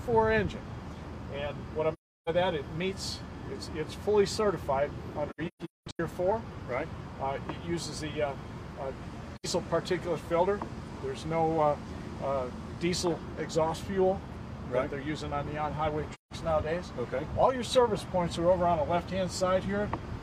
four engine. And what I that, it meets it's, it's fully certified under EPA Tier 4. Right. Uh, it uses the uh, uh, diesel particulate filter. There's no uh, uh, diesel exhaust fuel right. that they're using on the on-highway trucks nowadays. Okay. All your service points are over on the left-hand side here.